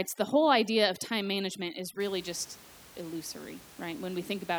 writes, the whole idea of time management is really just illusory, right? When we think about